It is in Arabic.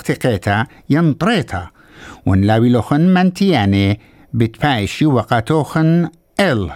براكتيقيتها ينطريتها ونلاوي لوخن منتياني يعني بتفايشي وقاتوخن ال